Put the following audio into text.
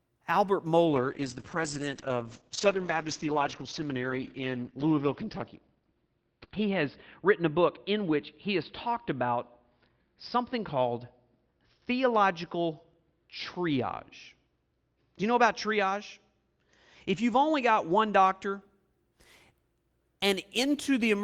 Albert Mohler is the president of Southern Baptist Theological Seminary in Louisville, Kentucky. He has written a book in which he has talked about something called theological triage. Do you know about triage? If you've only got one doctor, and into the